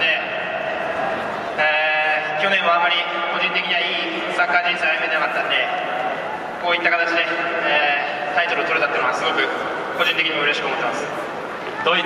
去年はあまり個人的にはいいサッカー人生を歩めてなかったんで、こういった形で、えー、タイトルを取れたっていうのは、すごく個人的にも嬉しく思ってますドイ